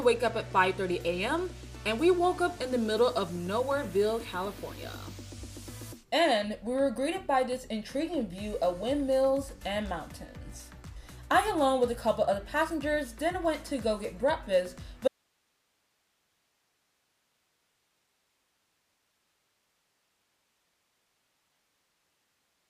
wake up at 5.30 a.m and we woke up in the middle of Nowhereville, California. And we were greeted by this intriguing view of windmills and mountains. I, along with a couple other passengers, then went to go get breakfast, but